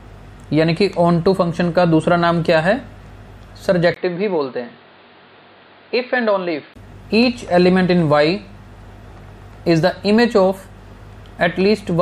यानी कि on to function का दूसरा नाम क्या है सरजेक्टिव भी बोलते हैं if and only if each element in Y is the image of at least